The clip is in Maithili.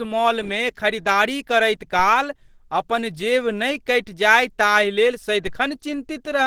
मॉलमे खरीदारी करैत काल अपन जेब नहि कटि जाय ताहि लेल सदिखन चिन्तित